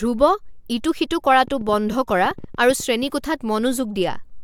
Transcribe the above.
ধ্ৰুৱ, ইটো সিটো কৰাটো বন্ধ কৰা আৰু শ্ৰেণীকোঠাত মনোযোগ দিয়া!